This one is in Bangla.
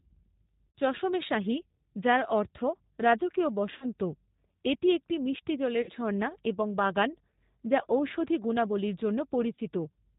চশমে শাহী, যার অর্থ “রাজকীয় বসন্ত”, এটি একটি মিষ্টি জলের ঝর্ণা এবং বাগান যা ঔষধি গুণাবলীর জন্য পরিচিত।